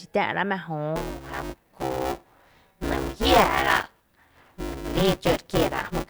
tⱥⱥ’ rá’ mⱥ jöóö jáaá my kóó jö my jiaará’, nɇ my líí jóo’ re kiera’ jmý’